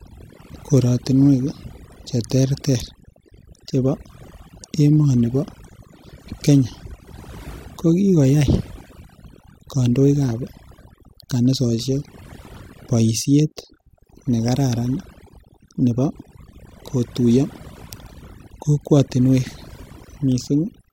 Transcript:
korotinwek cheterter chebo emoni bo kenya kokikoyai kandoikab kanisosiek boisiet nekararan ne bo kotuiyo kokwotinwek, missing ii